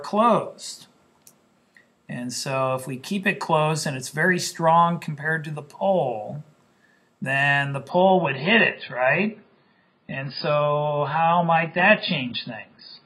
closed. And so if we keep it closed and it's very strong compared to the pole, then the pole would hit it, right? And so how might that change things?